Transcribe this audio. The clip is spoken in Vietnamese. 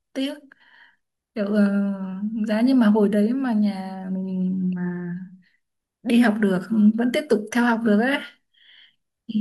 tiếc kiểu ờ, giá như mà hồi đấy mà nhà mình mà đi học được vẫn tiếp tục theo học được ấy